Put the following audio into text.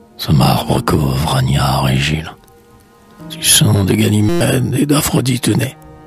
ce marbre couvre Agnard et Gilles. Du sont de et d'Aphrodite née.